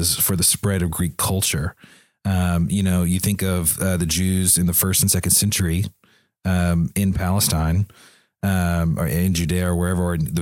for the spread of Greek culture. Um, you know, you think of uh, the Jews in the first and second century um, in Palestine um, or in Judea or wherever or the